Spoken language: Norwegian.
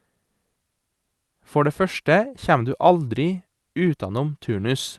For det første kjem du aldri utanom turnus